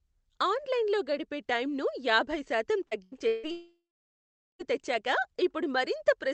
ఆన్లైన్లో గడిపే టైంను యాభై శాతం తగ్గించేసి తెచ్చాక ఇప్పుడు మరింత